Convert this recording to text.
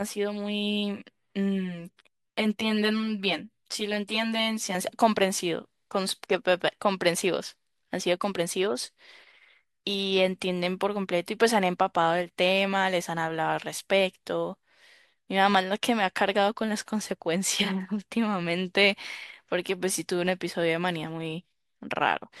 han sido muy... mm, entienden bien, sí lo entienden, sí han sido comprensido, cons- que- pe- pe- comprensivos, han sido comprensivos y entienden por completo y pues han empapado del tema, les han hablado al respecto. Mi mamá es la que me ha cargado con las consecuencias últimamente, porque pues sí tuve un episodio de manía muy raro.